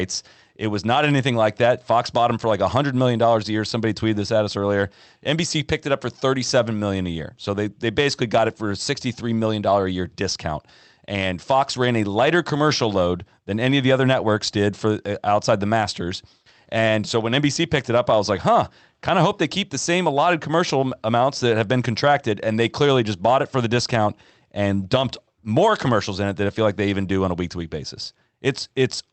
rights, it was not anything like that. Fox bought them for like $100 million a year. Somebody tweeted this at us earlier. NBC picked it up for $37 a year. So they, they basically got it for a $63 million a year discount. And Fox ran a lighter commercial load than any of the other networks did for uh, outside the Masters. And so when NBC picked it up, I was like, huh, kind of hope they keep the same allotted commercial amounts that have been contracted. And they clearly just bought it for the discount and dumped more commercials in it than I feel like they even do on a week to week basis. It's it's